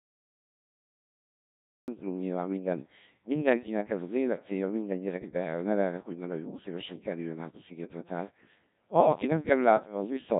nem tudunk. Nyilván minden, mindenkinek ez az élet célja, minden gyereket erre nevelnek, hogy na, hogy 20 évesen kerüljön át a szigetre. Tehát a, aki nem kerül át, az visszamegy